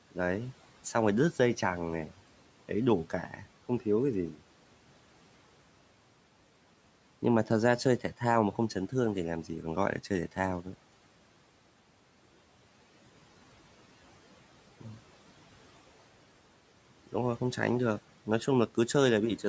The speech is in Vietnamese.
đấy xong rồi đứt dây chằng này đấy đủ cả không thiếu cái gì nhưng mà thật ra chơi thể thao mà không chấn thương thì làm gì còn gọi là chơi thể thao nữa Ừ, đúng rồi không tránh được nói chung là cứ chơi là bị chấn